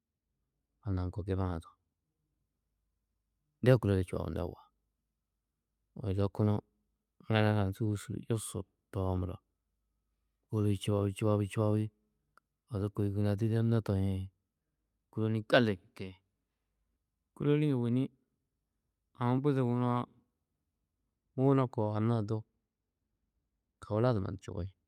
anna ŋgo giba-ã du, de kûloli čubabunó yugó. Odo kunu ŋila hunã tûdušu, yusu, tohoo muro kûloli čubabî, čubabî, čubabî odu kôi ŋila dîgidemno tohĩ hi kûloli-ĩ gali hiki. Kûloli-ĩ ôwonni aũ budi muguno koo anna du kawula du mannu čubi,